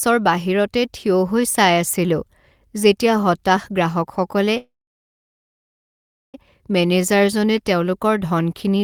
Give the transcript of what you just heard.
বাহিৰতে থিয় হৈ চাই আছিলো যেতিয়া হতাশ গ্ৰাহকসকলে মেনেজাৰজনে তেওঁলোকৰ ধনখিনি